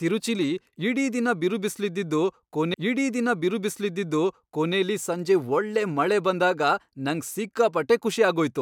ತಿರುಚಿಲಿ ಇಡೀ ದಿನ ಬಿರುಬಿಸ್ಲಿದ್ದಿದ್ದು ಕೊನೆಲಿ ಸಂಜೆ ಒಳ್ಳೆ ಮಳೆ ಬಂದಾಗ ನಂಗ್ ಸಿಕ್ಕಾಪಟ್ಟೆ ಖುಷಿ ಆಗೋಯ್ತು.